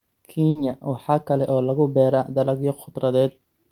Kenya waxa kale oo lagu beeraa dalagyo khudradeed.